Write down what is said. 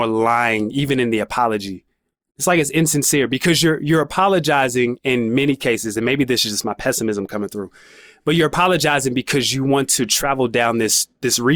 lying even in the apology it's like it's insincere because you're you're apologizing in many cases and maybe this is just my pessimism coming through but you're apologizing because you want to travel down this this